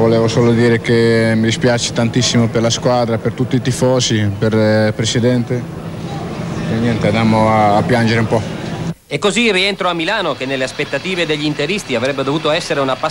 volevo solo dire che mi dispiace tantissimo per la squadra, per tutti i tifosi, per eh, il Presidente. E niente, andiamo a, a piangere un po'. E così il rientro a Milano, che nelle aspettative degli interisti avrebbe dovuto essere una